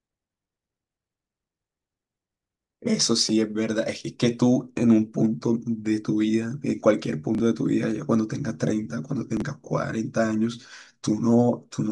Eso sí es verdad, es que es que tú en un punto de tu vida, en cualquier punto de tu vida, ya cuando tengas treinta cuando tengas 40 años, tú no, tú no